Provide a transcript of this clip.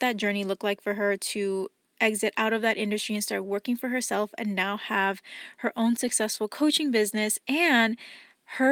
that journey looked like for her to exit out of that industry and start working for herself and now have her own successful coaching business and her